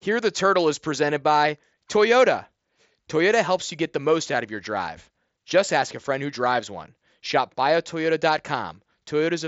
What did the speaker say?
Here, the turtle is presented by Toyota. Toyota helps you get the most out of your drive. Just ask a friend who drives one. Shop buyaToyota.com, Toyota's